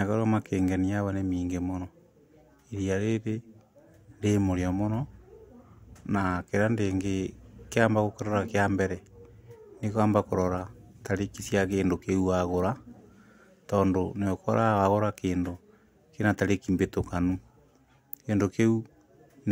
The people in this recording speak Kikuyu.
mangĩkorwo makĩngenia aba nĩ maingĩ mũno iria rĩrĩ rĩ mũrĩo mũno, na kĩrĩa kĩngĩkorwo gĩ kĩambere nĩ kwamba kũrora tarĩki cia kĩndũ kĩu wagũra. Tondũ nĩ ũkoraga wagũra kĩndũ kĩna tarĩki bĩtũkanu, kĩndũ kĩu